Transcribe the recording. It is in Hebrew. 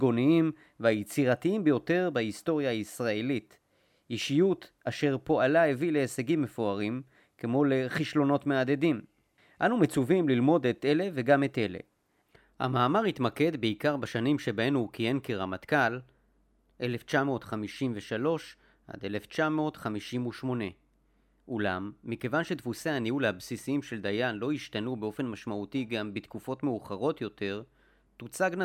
והיצירתיים ביותר בהיסטוריה הישראלית. אישיות אשר פועלה הביא להישגים מפוארים, כמו לכישלונות מהדהדים. אנו מצווים ללמוד את אלה וגם את אלה. המאמר התמקד בעיקר בשנים שבהן הוא כיהן כרמטכ"ל, 1953 עד 1958. אולם, מכיוון שדפוסי הניהול הבסיסיים של דיין לא השתנו באופן משמעותי גם בתקופות מאוחרות יותר, תוצגנה